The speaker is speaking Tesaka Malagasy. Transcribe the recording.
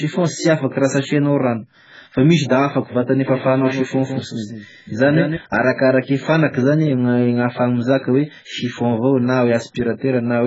chiffon sy afaky raha sy asianao rano fa misy da afaky vatany e fafanao chiffon fosiny izy, zany oe arakaraky e fanaky zany gn- gn'afaha mizaka oe chiffon avao na oe aspirateur na